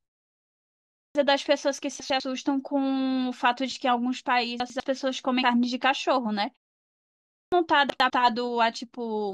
coisa das pessoas que se assustam com o fato de que em alguns países as pessoas comem carne de cachorro, né? não tá adaptado a, tipo,